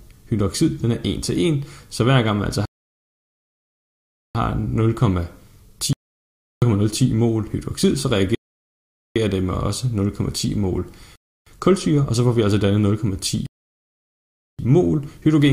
hydroxid, den er 1 til 1, så hver gang man altså har 0,10 0,010 mol hydroxid, så reagerer det med også 0,10 mol kulsyre, og så får vi altså dannet 0,10 mol